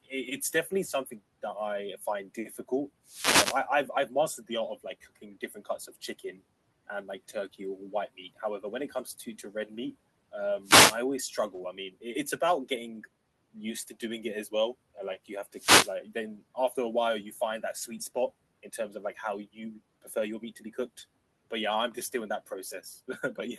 it, it's definitely something that I find difficult. Um, I, I've I've mastered the art of like cooking different cuts of chicken and like turkey or white meat. However, when it comes to to red meat, um, I always struggle. I mean, it, it's about getting used to doing it as well. Uh, Like you have to like then after a while you find that sweet spot in terms of like how you prefer your meat to be cooked. But yeah, I'm just still in that process. But yeah,